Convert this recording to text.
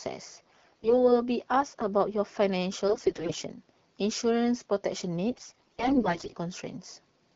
process you will be asked about your financial situation insurance protection needs and budget constraints